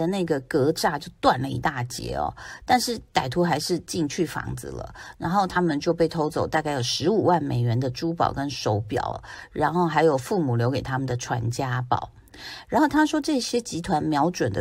的那个格栅就断了一大截哦。但是歹徒还是进去房子了，然后他们就被偷走大概有十五万美元的珠宝跟手表哦，然后还有父母留给他们的传家宝。然后他说，这些集团瞄准的